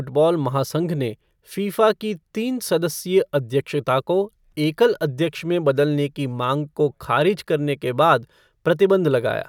Football महासंघ ने FIFA की तीन सदस्यीय अध्यक्षता को एकल अध्यक्ष में बदलने की मांग को खारिज करने के बाद प्रतिबंध लगाया।